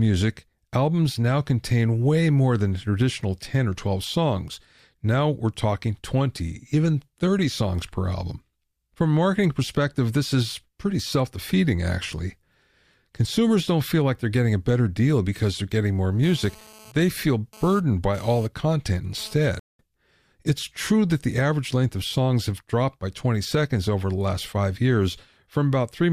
music, albums now contain way more than the traditional 10 or 12 songs. Now we're talking 20, even 30 songs per album. From a marketing perspective, this is pretty self defeating, actually. Consumers don't feel like they're getting a better deal because they're getting more music. They feel burdened by all the content instead. It's true that the average length of songs have dropped by 20 seconds over the last five years, from about 3